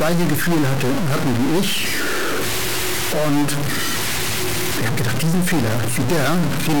gleiche Gefühl hatte, hatten wie ich. Und ich habe gedacht, diesen Fehler wie der, den